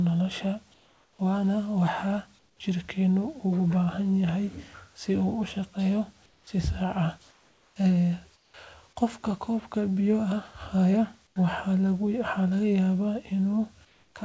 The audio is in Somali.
nolosha, waana waxa jidhkeennu ugu baahan yahay si uu u shaqeeyo si sax ah. Qofka koobka biyo ah haya waxa laga yaabaa inuu ka